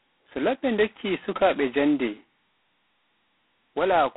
so lamɓe ndokki sukaabe jannde walaa